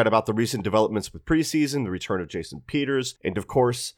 about the recent developments with preseason, the return of Jason Peters, and of course,